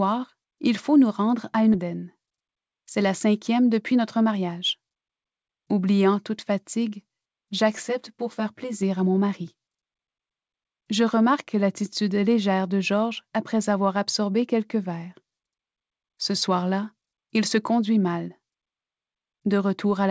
soir, il faut nous rendre à une mondaine. C'est la cinquième depuis notre mariage. Oubliant toute fatigue, j'accepte pour faire plaisir à mon mari. Je remarque l'attitude légère de Georges après avoir absorbé quelques verres. Ce soir-là, il se conduit mal. De retour à